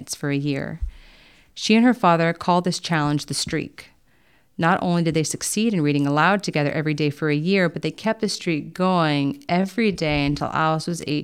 for a year. She and her father call this challenge the streak. Not only did they succeed in reading aloud together every day for a year, but they kept the streak going every day until Alice was